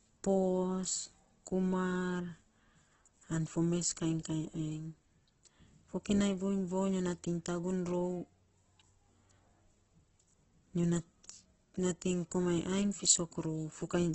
pos, kumar, an fo mes kain kain kainy ainy. Fokinai voiny voiny nyo natiny tagun rou nyo natiny komainy ainy fisok rou fo kainy